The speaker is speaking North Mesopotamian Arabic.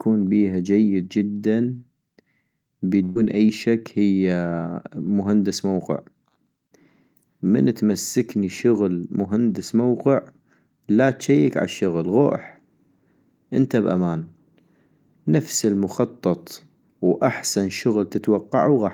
اكو بيها جيد جداً بدون اي شك هي مهندس موقع - من تمسكني شغل مهندس موقع لا تجيك عالشغل ، غوح انت بأمان - نفس المخطط واحسن شغل تتوقعو غاح